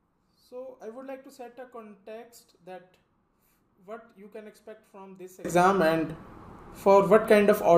So I would like to set a context that what you can expect from this exam and for what kind of